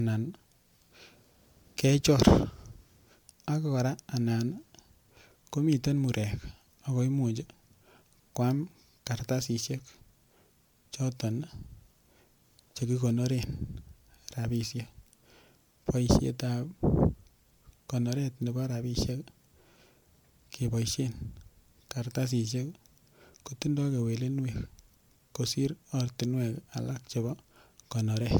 anan kechor ak kora anan komiten murek ako imuuch koam karatasishek choton chekikonoren rapishek boishetab konoret nebo rapishek keboishen karatasishek kotindoi kewelinwek kosir ortinwek alak chebo konoret